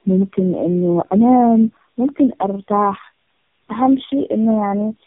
ممكن إنه أنام, ممكن أرتاح, أهم شئ إنه يعني